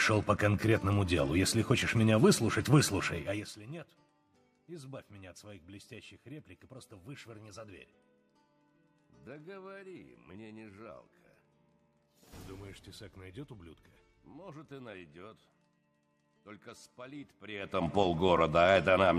пришел по конкретному делу. Если хочешь меня выслушать, выслушай, а если нет, избавь меня от своих блестящих реплик и просто вышвырни за дверь. Договори, мне не жалко. Думаешь, Тесак найдет ублюдка? Может и найдет. Только спалит при этом полгорода, а это нам